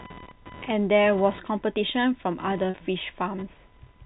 and there was competition from other fish farms